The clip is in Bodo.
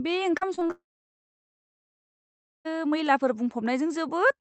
बे ओंखाम संग्रानि मैलाफोर बुंफबनायजों जोबोद